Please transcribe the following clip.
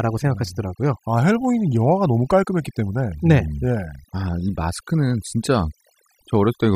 생각하시더라고요. 네. 아 헬보이는 영화가 너무 깔끔했기 때문에 네. 음. 예. 아이 마스크는 진짜 저 어렸을 때 이거